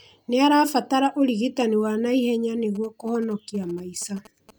Nĩarabatara ũrigitani wa naihenya nĩguo kũhonokia maica